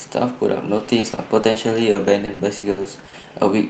staff put up notices on potentially abandoned bicycles A week